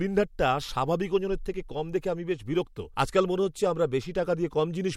সিলিণ্ডারটা স্বাভাবিক ওজনের থেকে কম দেখে আমি বেশ বিরক্ত। আজকাল মনে হচ্ছে আমরা বেশি টাকা দিয়ে কম জিনিস